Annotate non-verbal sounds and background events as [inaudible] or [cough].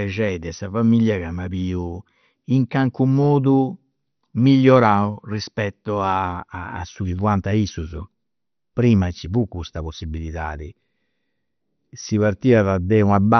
prexeri de sa familia ca m'at biu in calincunu modu migliorau rispetto a [hesitation] su chi fuant issus, prima nci fut custa possibilidadi, si partiat de una